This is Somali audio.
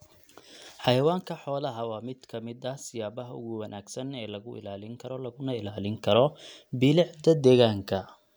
Xayawaanka xoolaha waa mid ka mid ah siyaabaha ugu wanaagsan ee lagu ilaalin karo laguna ilaalin karo bilicda deegaanka.